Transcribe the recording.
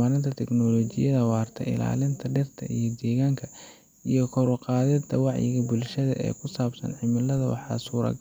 horumarinta teknoolajiyada, waardiyeynta deegaanka, iyo kor u qaadista wacyi-gelinta bulshada ee ku saabsan cimilada — waxa suuragal